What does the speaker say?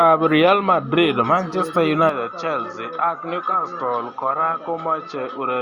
ab Real Madrid, Manchester United, Chelsea ak Newcastle kora komache